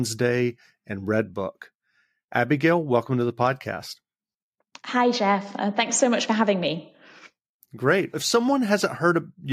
Day, and Redbook. Abigail, welcome to the podcast. Hi, Jeff. Uh, thanks so much for having me. Great. If someone hasn't heard